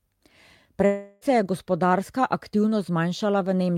se je gospodarska aktivnost zmanjšala v